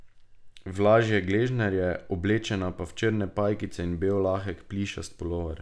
v lažje gležnarje, oblečena pa v črne pajkice in bel lahek plišast pulover.